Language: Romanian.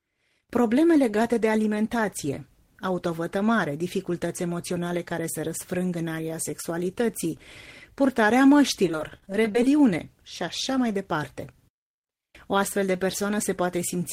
probleme legate de alimentație, autovătămare, dificultăți emoționale care se răsfrâng în aria sexualității, purtarea măștilor, rebeliune și așa mai departe. O astfel de persoană se poate simți